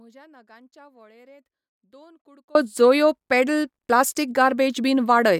जोयो pedal plastic garbage bin वाडय.